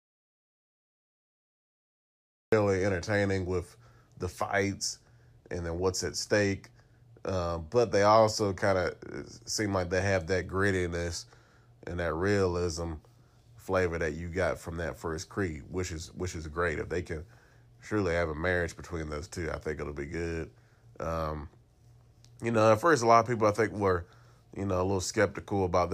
really entertaining with the fights and then what's at stake. Uh, but they also kind of uh, seem like they have that grittiness and that realism flavor that you got from that first Creed, which is which is great. If they can surely have a marriage between those two, I think it'll be good. Um, you know, at first a lot of people I think were you know, a little skeptical about